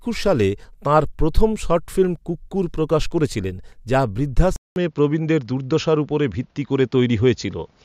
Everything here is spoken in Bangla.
একুশ সালে, তাঁর প্রথম শর্ট ফিল্ম কুক্কুর প্রকাশ করেছিলেন, যা বৃদ্ধাশ্রমে প্রবীণদের দুর্দশার উপর ভিত্তি করে তৈরি হয়েছিল।